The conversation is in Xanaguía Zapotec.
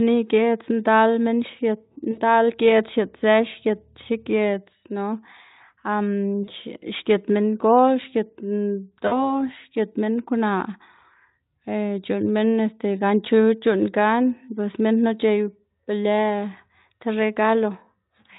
lni giedz ndal minn xgit, ndal giedz xyiꞌdzë xgit xigiedznu x- xgit minngol, xgit minndoꞌ, xgit minn kwnaꞌ, c̲h̲uꞌnn minn este gan chu c̲h̲uꞌnn gan pues minn knu c̲h̲ey be lë ti regalo.